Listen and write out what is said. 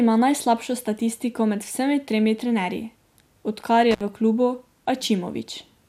ima najslabšo statistiko med vsemi tremi trenerji, od kar v klubu Ačimović.